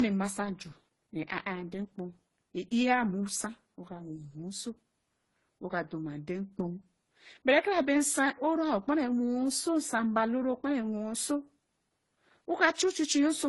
mi mmasa ju re ān adenkpon re ē bo nsa. we ka we mu so wa ko doma adenkpon. bera kārā bey wosu wo ka chu chuichui oso